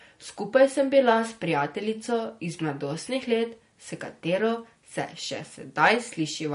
Skupaj sem bila s prijateljico iz mladostnih let, s katero se še sedaj slišiva.